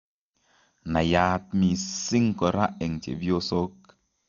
Naiyaat mising' kora eng' chepyosok